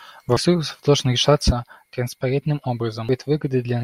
Вопрос ресурсов должен решаться транспарентным образом, выгоды для